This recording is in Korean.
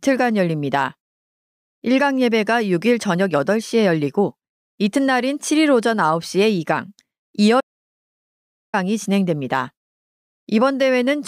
이틀간 열립니다. 1강 예배가 6일 저녁 8시에 열리고 이튿날인 7일 오전 9시에 2강, 이어 3강이 진행됩니다. 이번 대회는